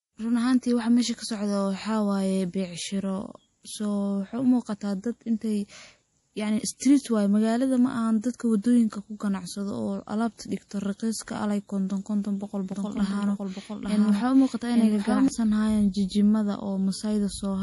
Run ahanti waxaa meshan kasocdho waxaa waye becsharo, so waxay umuqatah dad inta ay yacni [street waye magalada maahan dadka wadoyinka kuganacsado oo alabta digto raqiska ah like konton konton , boqol boqol , een waxay umuqatah in ay kaganacsanhayan jijimada masayda sohan